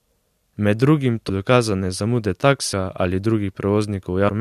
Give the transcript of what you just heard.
Med drugim dokazane zamude taksija, ali drugih prevoznikov v